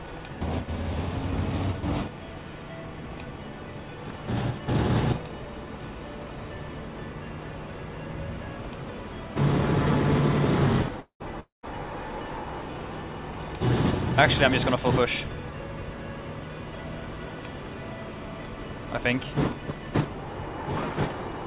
Actually, I'm just gonna full push. I think.